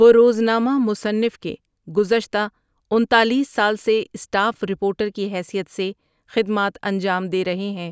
وہ روزنامہ منصف کے گزشتہ انتالیس سال سے اسٹاف رپورٹر کی حیثیت سے خدمات انجام دے رہے ہیں ۔